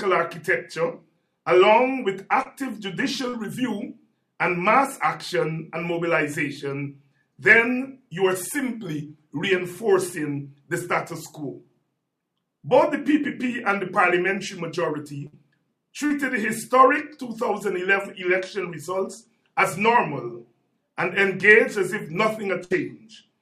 architecture, along with active judicial review and mass action and mobilization, then you are simply reinforcing the status quo. Both the PPP and the parliamentary majority treated the historic 2011 election results as normal and engaged as if nothing had changed.